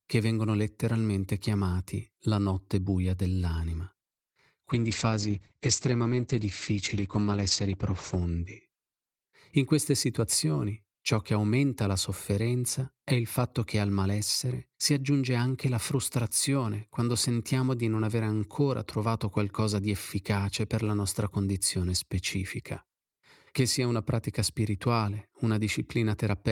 che vengono letteralmente chiamati la notte buia dell'anima quindi fasi estremamente difficili con malesseri profondi. In queste situazioni ciò che aumenta la sofferenza è il fatto che al malessere si aggiunge anche la frustrazione quando sentiamo di non aver ancora trovato qualcosa di efficace per la nostra condizione specifica. Che sia una pratica spirituale, una disciplina